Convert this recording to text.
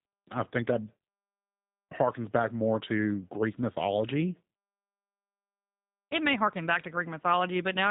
I think that harkens back more to Greek mythology. It may harken back to Greek mythology, but now